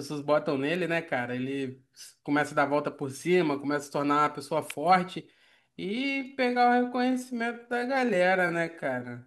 pessoas botam nele, né, cara? Ele s- começa a dar a volta por cima, começa a se tornar uma pessoa forte e pegar o reconhecimento da galera, né, cara?